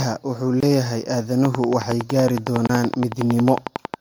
wuxuu leeyahay aadanuhu waxay gaari doonaan midnimo